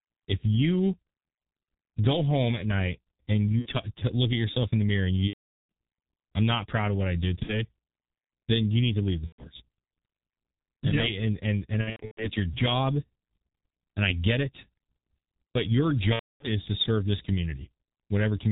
If you go home at night and you t- t- look at yourself in the mirror and you I'm not proud of what I did today, then you need to leave the force. And they, and and and I and it's your job, and I get it, but your job is to serve this community, whatever